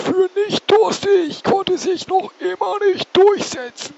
für nicht-durstig konnte sich noch immer nicht durchsetzen.